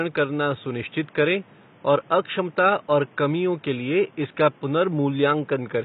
करना सुनिश्चित करें और अक्षमता और कमियों के लिए इसका पुनर्मूल्यांकन